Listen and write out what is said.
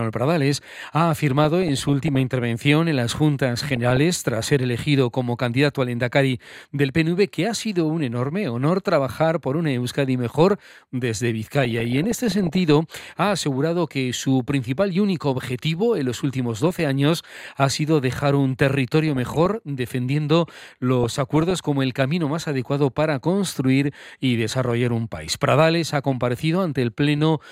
Pradales, ha afirmado en su última intervención en las Juntas Generales, tras ser elegido como candidato al Endacari del PNV, que ha sido un enorme honor trabajar por un Euskadi mejor desde Vizcaya. Y en este sentido, ha asegurado que su principal y único objetivo en los últimos 12 años ha sido dejar un territorio mejor, defendiendo los acuerdos como el camino más adecuado para construir y desarrollar un país. Pradales ha comparecido ante el Pleno